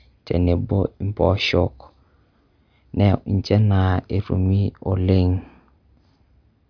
tenebo mpoosho, na nje naa etumi oleng'.